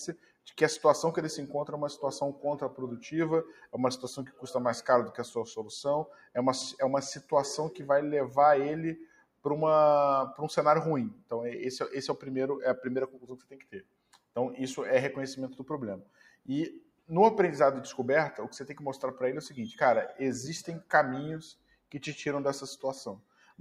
de que a situação que ele se encontra é uma situação contraprodutiva, é uma situação que custa mais caro do que a sua solução, é uma, é uma situação que vai levar ele para um cenário ruim. Então, é, esse, é, esse é, o primeiro, é a primeira conclusão que você tem que ter. Então, isso é reconhecimento do problema. E no aprendizado de descoberta, o que você tem que mostrar para ele é o seguinte, cara, existem caminhos que te tiram dessa situação.